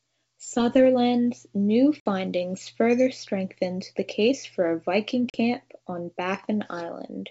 Sutherland's new findings further strengthen the case for a Viking camp on Baffin Island.